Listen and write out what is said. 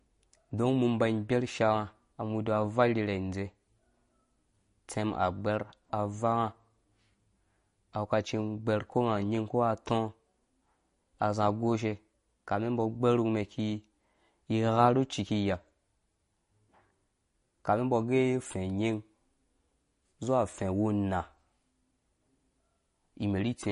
On mum ba gbɛr ishaanga amudu avaa irherhɛ dze tser agbɛr avaa nga awekkeci mum gbɛr ko nguwuko atɔɔ̃azi goshe ka membɔ gbɛr wumɛn ki gharhu ciki iya kame mbɔ gɛ ufɛ̃ nyin zuwa fɛ̃wu unaa imer itsingge